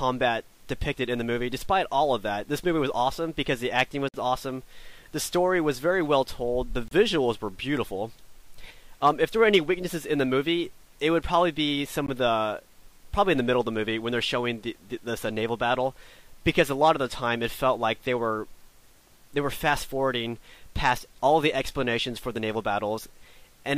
combat depicted in the movie, despite all of that, this movie was awesome because the acting was awesome. The story was very well told. The visuals were beautiful. Um, if there were any weaknesses in the movie, it would probably be some of the, probably in the middle of the movie when they're showing the, the, this uh, naval battle, because a lot of the time it felt like they were, they were fast forwarding past all the explanations for the naval battles, and